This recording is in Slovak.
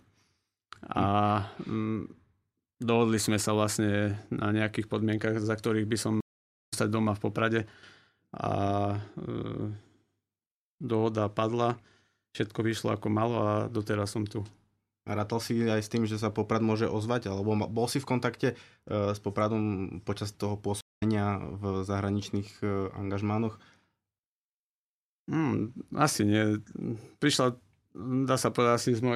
A mm, dohodli sme sa vlastne na nejakých podmienkach, za ktorých by som ostať doma v Poprade a e, dohoda padla, všetko vyšlo ako malo a doteraz som tu. A rátal si aj s tým, že sa Poprad môže ozvať, alebo bol si v kontakte e, s Popradom počas toho pôsobenia v zahraničných e, angažmánoch? Hmm, asi nie. Prišla, dá sa povedať asi z mojej